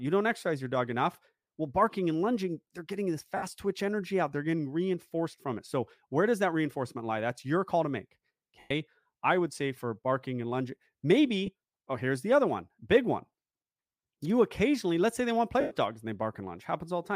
You don't exercise your dog enough. Well, barking and lunging, they're getting this fast twitch energy out. They're getting reinforced from it. So where does that reinforcement lie? That's your call to make. Okay. I would say for barking and lunging, maybe, oh, here's the other one big one you occasionally, let's say they want to play with dogs and they bark and lunge, happens all the